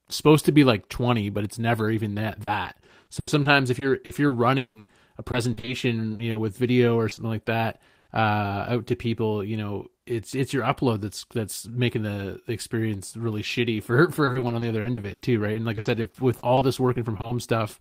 supposed to be like 20, but it's never even that that. So sometimes if you're if you're running a presentation, you know, with video or something like that uh, out to people, you know, it's it's your upload that's that's making the experience really shitty for for everyone on the other end of it too, right? And like I said, if with all this working from home stuff